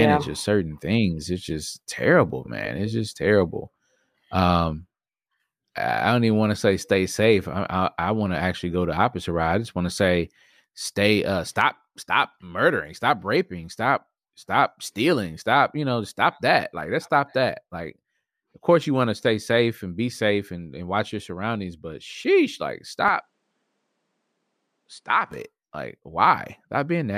advantage yeah. of certain things. It's just terrible, man. It's just terrible. Um, I don't even want to say stay safe. I I, I want to actually go the opposite route. I just want to say stay uh stop stop murdering, stop raping, stop stop stealing, stop, you know, stop that. Like let's stop that. Like of course you want to stay safe and be safe and, and watch your surroundings, but sheesh, like stop. Stop it. Like, why? Stop being